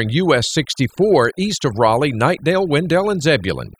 US 64 east of Raleigh, Knightdale, Wendell, and Zebulon.